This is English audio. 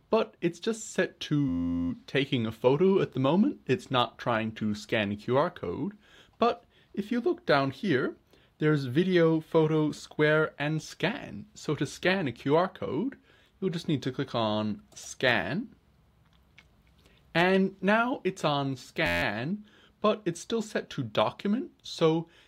But it's just set to taking a photo at the moment. It's not trying to scan a QR code. But if you look down here, there's video, photo, square, and scan. So to scan a QR code, you'll just need to click on scan and now it's on scan, but it's still set to document. So